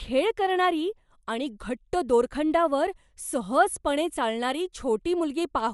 खेळ करणारी आणि घट्ट दोरखंडावर सहजपणे चालणारी छोटी मुलगी